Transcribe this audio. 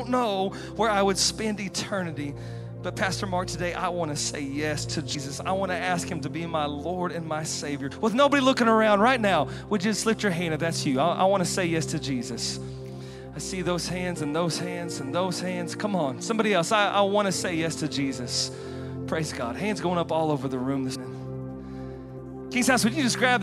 know where I would spend eternity. But, Pastor Mark, today I want to say yes to Jesus. I want to ask Him to be my Lord and my Savior. With nobody looking around right now, would you just lift your hand if that's you? I, I want to say yes to Jesus. I see those hands and those hands and those hands. Come on, somebody else. I, I want to say yes to Jesus. Praise God. Hands going up all over the room this morning. King's House, would you just grab